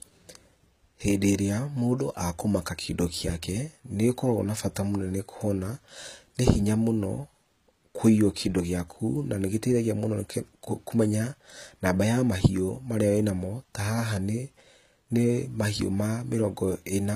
Hĩndĩ ĩrĩa mũndũ akũmaka kĩndũ gĩake, nĩgĩkoragwo na bata mũnene kũhona nĩ hinya mũno kuiywo kĩndũ gĩaku, na nĩgĩteithagia mũno kũmenya namba ya mahiũ marĩa wĩna mo, ta haha mahiu ma mĩrongo